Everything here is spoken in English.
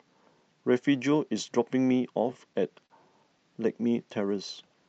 Refugio is dropping me off at Lakme Terrace